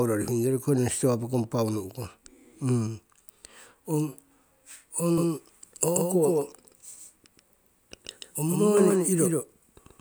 rorihung yong impa hoi nong stowa pokong pau nu'kong. Ong o'ko moni iro